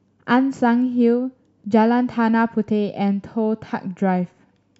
Ann Siang Hill Jalan Tanah Puteh and Toh Tuck Drive